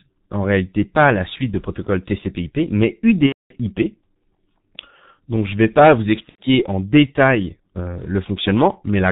en réalité pas la suite de protocoles TCP/IP, mais UDP/IP donc je vais pas vous expliquer en détail euh, le fonctionnement, mais la